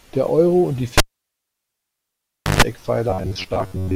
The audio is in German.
Der Euro und die vier Eckpfeiler eines starken